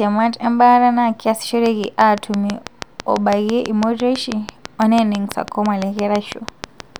intemat embaata na kiasishoreki atumie obakie ilmorioshi oneneng sarcoma lekeraisho.